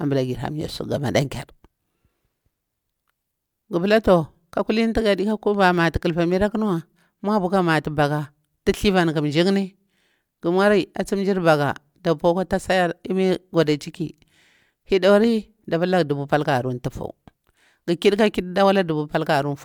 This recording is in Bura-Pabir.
anbila gir hamiyasu ga madan lear. Gupalah toh ka kulin ti gadika kuba mati kalfi miraluunwa nmwabu kah matu baka thlivan ƙa njini gu nmwari atsi njir baleani ɗak puwa akwa tasayyor imir gwada ciki, hadauri dapala dubu pal kah aru tufu gu kiɗi ka kididah wallah dubu kah arunfur